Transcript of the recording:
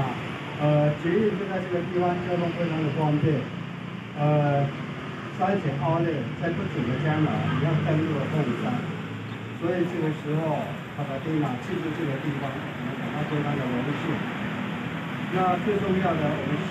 呃，捷运就在这个地方交通非常的方便。呃，三省交界，在不同的将来你要登陆的会山，所以这个时候，他的地方记住这个地方，我们把它做它的荣幸。那最重要的，我们